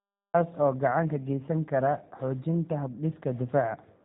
kaas oo gacan ka geysan kara xoojinta habdhiska difaaca.